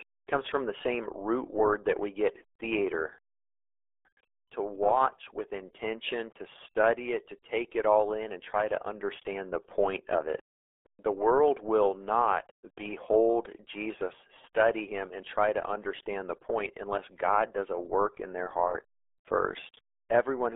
comes from the same root word that we get theater to watch with intention, to study it, to take it all in and try to understand the point of it. The world will not behold Jesus, study him, and try to understand the point unless God does a work in their heart first. Everyone